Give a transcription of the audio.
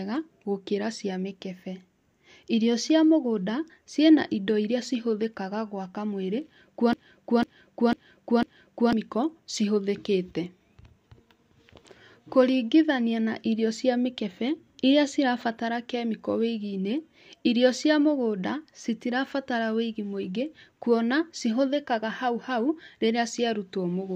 mwega gũkĩra cia mĩkebe. Irio cia mũgũnda ciĩna indo iria cihũthĩkaga gwaka mwĩrĩ kũona chemical cihũthĩkĩte. Kũringithania na irio cia mĩkebe iria cirabatara chemical wũigi-inĩ , irio cia mũgũnda citirabatara wũigi mũingĩ kuona cihũthĩkaga hauhau rĩrĩa ciarutwo